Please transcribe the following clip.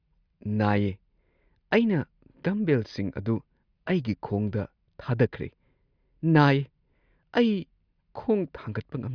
ꯅꯥꯏꯌꯦ꯫ ꯑꯩꯅ ꯗꯝꯕꯦꯜꯁꯤꯡ ꯑꯗꯨ ꯑꯩꯒꯤ ꯈꯣꯡꯗ ꯊꯥꯗꯈ꯭ꯔꯦ, ꯅꯥꯏꯌꯦ꯫ ꯑꯩ ꯈꯣꯡ ꯊꯥꯡꯒꯠꯄ